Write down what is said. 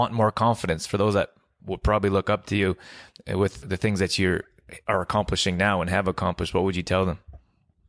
more confidence, for those that would probably look up to you with the things that you are accomplishing now and have accomplished, what would you tell them?